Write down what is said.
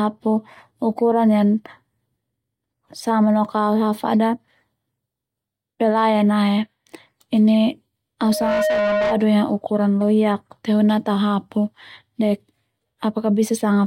hapu ukuran yang sama noka au sone au afada pelayan au ae au sanga asa ba'du yang ukuran loaiak tehuna au ta hapu de apakah bisa sanga